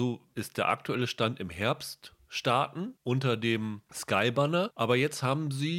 so ist der aktuelle Stand im Herbst starten unter dem Sky-Banner. Aber jetzt haben